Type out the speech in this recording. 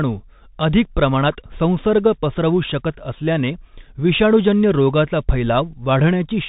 अधिक प्रमाणात संसर्ग पसरवू शकत असल्याने विषाणूजन्य रोगाचा फ़ैलाव वाढण्याची